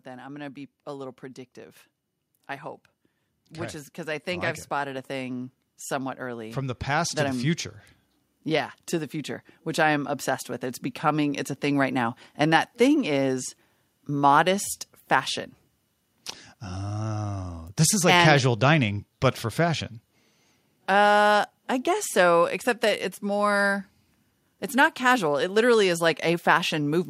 then I'm going to be a little predictive I hope, okay. which is because I think I like I've it. spotted a thing somewhat early from the past to the I'm, future. Yeah, to the future, which I am obsessed with. It's becoming, it's a thing right now. And that thing is modest fashion. Oh, this is like and, casual dining, but for fashion. Uh, I guess so, except that it's more, it's not casual. It literally is like a fashion